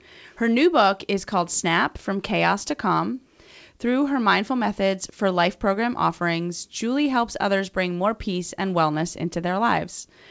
Her new book is called Snap From Chaos to Calm. Through her mindful methods for life program offerings, Julie helps others bring more peace and wellness into their lives.